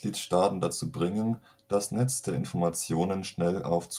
Mitgliedstaaten dazu bringen, das Netz der Informationen schnell